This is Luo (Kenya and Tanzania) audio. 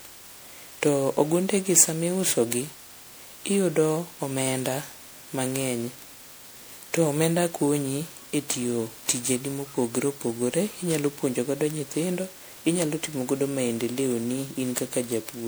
to ogundegi samiusogi iyudo omenda mang'eny to omenda konyi e tiyo tijegi mopogore opogore inyalo puonjogodo nyithindo, inyalo timogodo maendeleoni in kaka japur